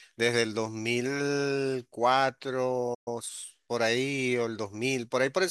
desde el 2004, s- por ahí, o el 2000 por ahí por